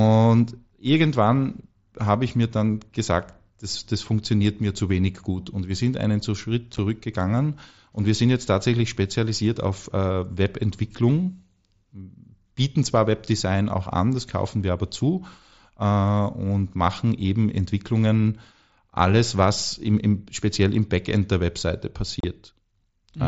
Und irgendwann habe ich mir dann gesagt, das, das funktioniert mir zu wenig gut. Und wir sind einen zu Schritt zurückgegangen und wir sind jetzt tatsächlich spezialisiert auf äh, Webentwicklung, bieten zwar Webdesign auch an, das kaufen wir aber zu äh, und machen eben Entwicklungen, alles, was im, im, speziell im Backend der Webseite passiert. Mhm.